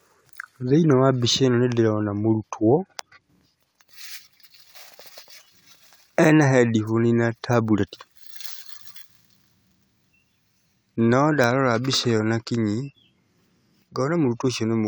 Thĩiniĩ wa mbica ĩno nĩndĩrona mũrutwo ena headphone na tablet. No ndarora mbica ĩyo na kinyi ngona mũrtwo ũcio nĩ